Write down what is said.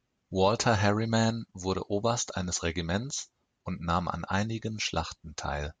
Walter Harriman wurde Oberst eines Regiments und nahm an einigen Schlachten teil.